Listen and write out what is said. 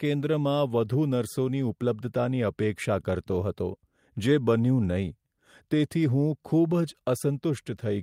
કેન્દ્રમાં વધુ નર્સોની ઉપલબ્ધતાની અપેક્ષા કરતો હતો જે બન્યું નહીં, તેથી હું ખૂબ જ અસંતુષ્ટ થઈ